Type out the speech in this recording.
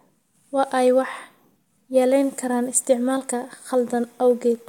waa ay waxyeeleyn karaan isticmaalka khaldan awgeed.